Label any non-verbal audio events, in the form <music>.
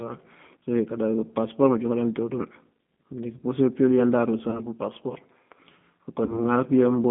<hesitation> pasëpor cíwun káandanditewu dul, mëndiŋ këmpurësir pëyandar saŋ pasëpor. Kon mëŋal pëyá mbos